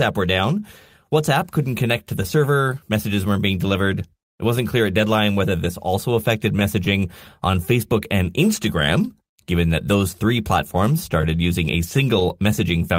were down. WhatsApp couldn't connect to the server, messages weren't being delivered, it wasn't clear at deadline whether this also affected messaging on Facebook and Instagram, given that those three platforms started using a single messaging